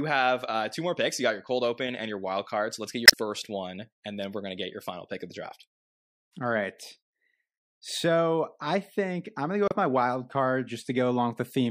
have uh, two more picks. You got your cold open and your wild card. So Let's get your first one, and then we're going to get your final pick of the draft. All right. So I think I'm going to go with my wild card just to go along with the theme